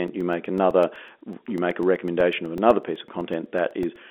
you make another, you make a recommendation of another piece of content that is